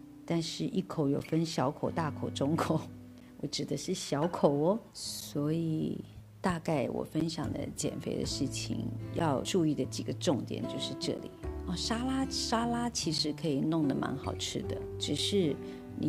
但是，一口有分小口、大口、中口，我指的是小口哦。所以，大概我分享的减肥的事情要注意的几个重点就是这里。沙拉沙拉其实可以弄得蛮好吃的，只是你